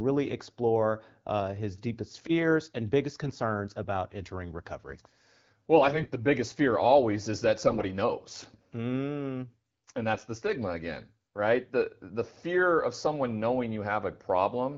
really explore uh, his deepest fears and biggest concerns about entering recovery. Well, I think the biggest fear always is that somebody knows. Mm. And that's the stigma again, right? The, the fear of someone knowing you have a problem